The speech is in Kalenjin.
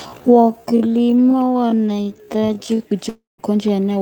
Wakulima wanahitaji kujua magonjwa yanayoweza